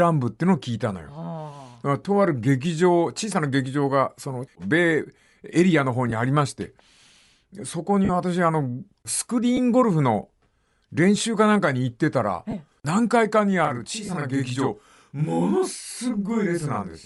乱舞っていうのを聞いたのよ。だからとある劇場、小さな劇場がその米エリアの方にありまして、そこに私あのスクリーンゴルフの練習かなんかに行ってたら、何回かにある小さな劇場、ものすごい列なんです